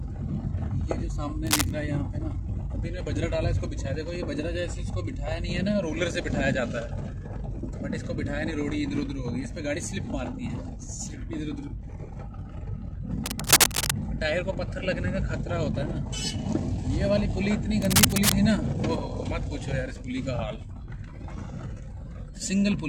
ये जो सामने दिख रहा है यहाँ पे ना अभी ने बजरा डाला इसको बिछाया देखो ये बजरा जैसे इसको बिठाया नहीं है ना रोलर से बिठाया जाता है बट इसको बिठाया नहीं रोड़ी इधर उधर होगी इस पर गाड़ी स्लिप मारती है स्लिप इधर उधर टायर को पत्थर लगने का खतरा होता है ना ये वाली पुली इतनी गंदी पुली थी ना वो मत पूछो यार इस पुली का हाल सिंगल